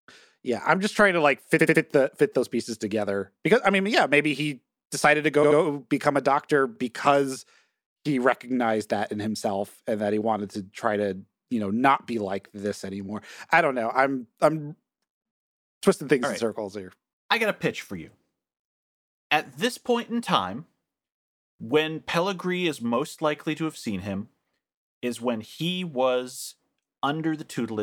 Yeah, I'm just trying to like fit the fit those pieces together because I mean, yeah, maybe he decided to go become a doctor because he recognized that in himself and that he wanted to try to you know not be like this anymore. I don't know. I'm I'm twisting things right. in circles here. I got a pitch for you. At this point in time, when Pellegrini is most likely to have seen him is when he was under the tutelage